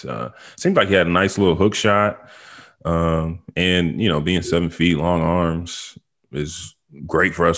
Uh, seemed like he had a nice little hook shot. Um, and, you know, being seven feet, long arms is great for us